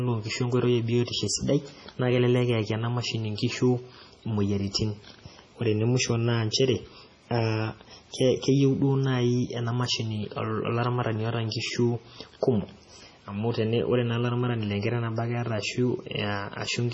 enkoitoi e biotisho esidai naa kelelek eeeki inkishu imoyiaritin ore ene musho naa inchere keyieu duo ena mashini olaramatani oota inkishu kumok amubore naa olaramatani laa enkiteng nabo ake eeta ashuu